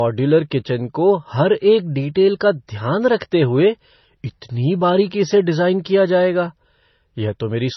Modular kitchen को हर एक डिटेल का ध्यान रखते हुए इतनी बारीकी से डिज़ाइन किया जाएगा! यह तो मेरी